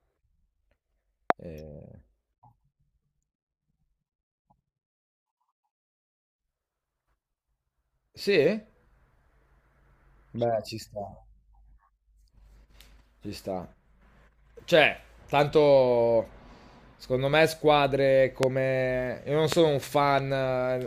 Eh, Sì? Beh, ci sta. Ci sta. Cioè, tanto secondo me squadre come... Io non sono un fan, eh,